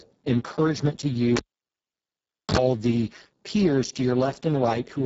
encouragement to you all the peers to your left and right who